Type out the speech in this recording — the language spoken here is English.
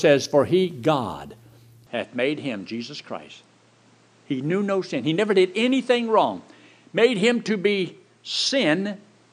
says, for he God hath made him Jesus Christ. He knew no sin. He never did anything wrong. Made him to be sin